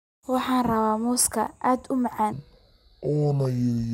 Waxan rawaa mooska cad umacan ona yaryar.